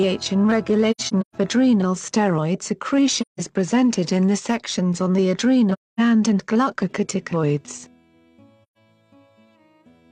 in regulation of adrenal steroid secretion is presented in the sections on the adrenal gland and glucocorticoids.